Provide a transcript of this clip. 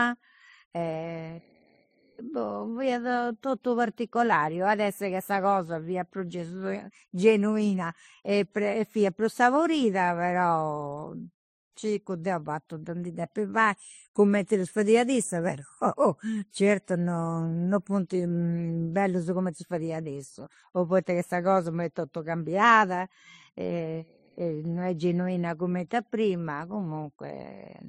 e boh fiat totu particolari o iat essi che sa cosa fiat prus gesui genuina e pre e fiat prus saborida, però circu deu fatu de ndi depi fai ddus fadiat issa però certu non funt bellus cumenti ddus fadiat issa, o poita che sa cosa imui est totu cambiat e non est genuina cumenti a prima, comunque